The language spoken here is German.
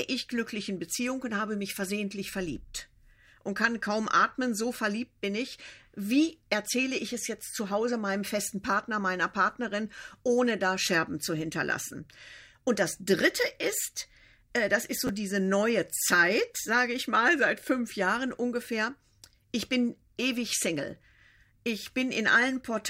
ich, glücklichen Beziehung und habe mich versehentlich verliebt und kann kaum atmen, so verliebt bin ich. Wie erzähle ich es jetzt zu Hause meinem festen Partner, meiner Partnerin, ohne da Scherben zu hinterlassen? Und das Dritte ist, äh, das ist so diese neue Zeit, sage ich mal, seit fünf Jahren ungefähr. Ich bin ewig Single. Ich bin in allen